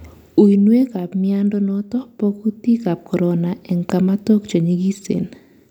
Uinwek ab miando noton bo kutik ab Corono en kamatok che nyikisen